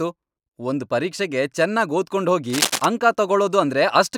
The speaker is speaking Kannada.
ಒಂದ್ ಪರೀಕ್ಷೆಗೆ ಚೆನ್ನಾಗ್ ಓದ್ಕೊಂಡ್ಹೋಗಿ ಅಂಕ ತೊಗೊಳೋದು ಅಂದ್ರೆ ಅಷ್ಟ್